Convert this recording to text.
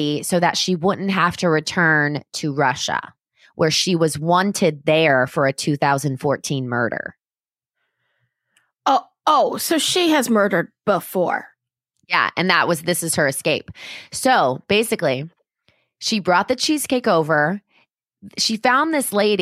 so that she wouldn't have to return to Russia, where she was wanted there for a 2014 murder. Oh, oh, so she has murdered before. Yeah, and that was this is her escape. So basically, she brought the cheesecake over. She found this lady